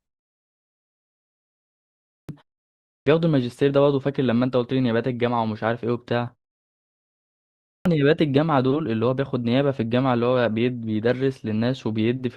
بياخدوا الماجستير ده برضه فاكر لما انت قلت لي نيابات الجامعه ومش عارف ايه وبتاع نيابات الجامعة دول اللي هو بياخد نيابة في الجامعة اللي هو بيد بيدرس للناس وبيدي في